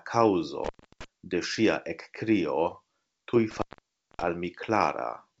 kaŭzo de ŝia ekkrio tuj al mi klara.